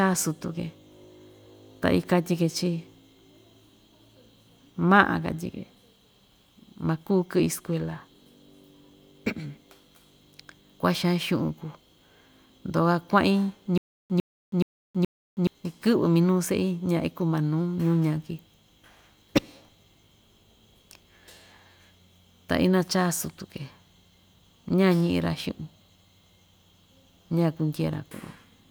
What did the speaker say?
sutu‑ke ta ikatyi‑ke chii, maꞌa katyi‑ke makuu kɨꞌi skuela kua‑xaan xuꞌun kuu ndyo‑ka kuaꞌin ñuu ikɨꞌvi minuu seꞌi, ñaa ikuu manuu ñuu ñanki ta ina‑chaa sutu‑ke ña ñiꞌi‑ra xuꞌun, ña ikundye‑ra kɨꞌɨ‑ra.